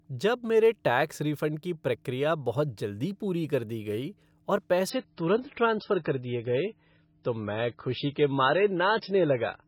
जब मेरे tax refund की प्रक्रिया बहुत जल्दी पूरी कर दी गई और पैसे तुरंत ट्रांसफ़र कर दिए गए तो मैं खुशी के मारे नाचने लगा।